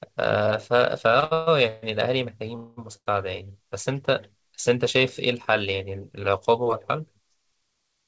آه ف فاه يعني الاهالي محتاجين مساعده يعني بس انت بس انت شايف ايه الحل يعني العقاب هو الحل